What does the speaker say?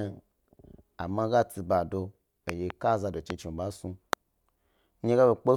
amma ga tsi ba do ha dye yi ka a zado chi chi zhige wo ɓa